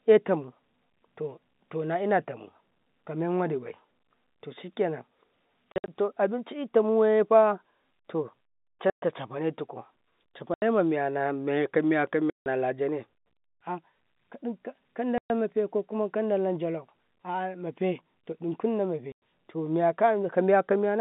kam ta nainatamu kaminwaɗi nbay to sikenna aboinci tamula tacanti cefanatukum cefune mamiyane ka miya ka miya lajane kandala mofa kokandala jalam a maife tadu kunna maife kamiya